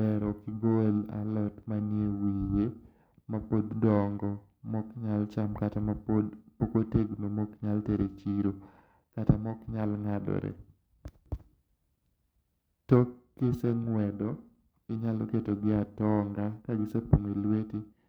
ok igol alot anie wiye mapod dongo maok nyal cham kata mapok otegno maok nyal ter echiro, kata maok nyal ng'adore. Tok ka iseng'uedo, inyalo ketogi e atonga kagisepong'o lueti,